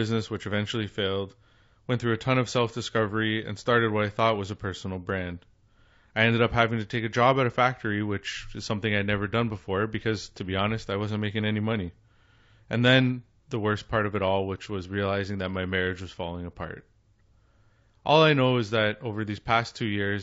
business, which eventually failed, went through a ton of self discovery, and started what I thought was a personal brand. I ended up having to take a job at a factory, which is something I'd never done before because, to be honest, I wasn't making any money. And then the worst part of it all, which was realizing that my marriage was falling apart. All I know is that over these past two years,